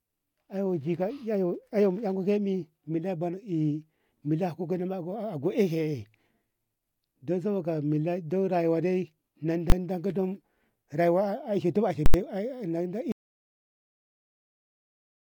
ae mu yo ko jika kebi milla banno ey milla gonna ma a ako ey eh don saboda milla don rayuwa de don deka dam rayuwa aishito ashide